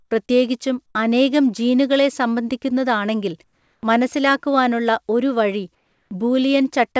പ്രത്യേകിച്ചും അനേകം ജീനുകളെ സംബന്ധിക്കുന്നതാണെങ്കിൽ, മനസ്സിലാക്കുവാനുള്ള ഒരുവഴി ബൂലിയൻ